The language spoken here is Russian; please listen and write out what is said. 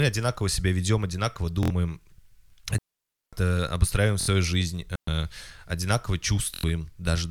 одинаково себя ведем, одинаково думаем, как-то обустраиваем свою жизнь, э, одинаково чувствуем даже